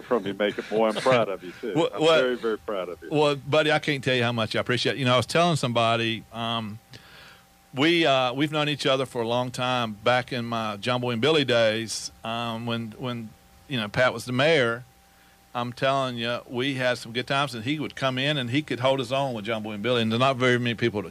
from you, Macon Moy. I'm proud of you too. well, I'm well, very, very proud of you. Well, buddy, I can't tell you how much I appreciate. It. You know, I was telling somebody. Um, we uh, we've known each other for a long time. Back in my John Boy and Billy days, um, when when you know Pat was the mayor, I'm telling you, we had some good times. And he would come in and he could hold his own with John Boy and Billy, and there's not very many people that